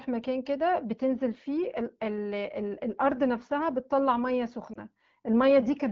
مكان كده بتنزل فيه ال ال ال الأرض نفسها بتطلع مية سخنة المية دي